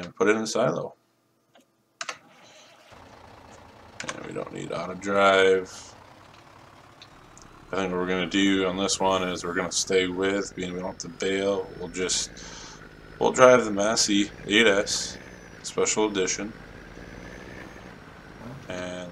put it in the silo. And we don't need auto drive. I think what we're going to do on this one is we're going to stay with, being we don't have to bale, we'll just, we'll drive the Massey 8S Special Edition.